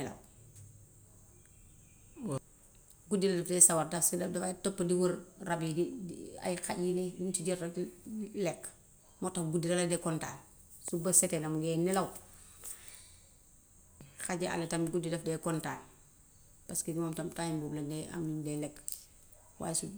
nelaw. Gudde la dee sawar ndax si dafaay topp di wër rab yi di di ay xaj yii nii yum ci jot rekk lekk. Moo tax guddi dalee de kontaan. Su bët setee nag mu ngee nelaw. Xaji àll tam guddi daf dee kontaan paska ñoom tam time boobu lan dee am luñ dee lekk. Waaye su